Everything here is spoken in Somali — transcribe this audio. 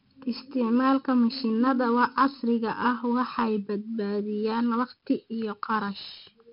Isticmaalka mashiinnada casriga ah waxay badbaadiyaan waqti iyo kharash.